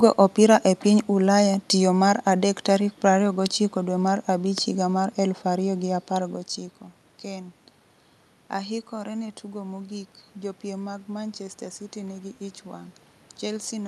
Opira e Piny Ulaya Tiyo Mar adek tarik 29.05.2019 Kane: Ahikore ne tugo mogik "Jopiem mag Manchester City nigi ich wang'" Chelsea